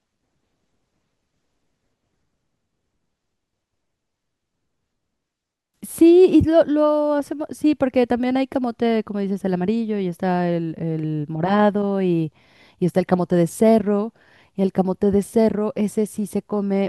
Sí, y lo, lo hacemos, sí, porque también hay camote, como dices, el amarillo y está el, el morado y, y está el camote de cerro. Y el camote de cerro, ese sí se come